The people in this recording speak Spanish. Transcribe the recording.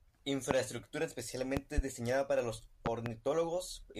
Infraestructura especialmente diseñada para los ornitólogos y